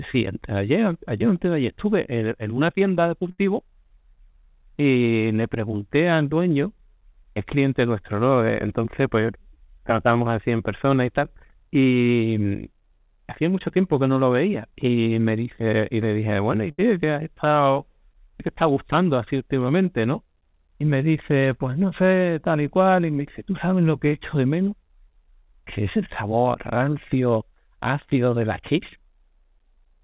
sí, antes ayer, antes de ayer, estuve en, una tienda de cultivo y le pregunté al dueño, es cliente nuestro, ¿no? Eh, entonces, pues tratamos así en persona y tal, y mm, hacía mucho tiempo que no lo veía y me dije, y le dije, bueno, ¿y qué, ha estado, qué está gustando así últimamente, no? y me dice, pues no sé, tal y cual, y me dice, ¿tú sabes lo que he hecho de menos? Que es el sabor rancio, ácido de la quiche.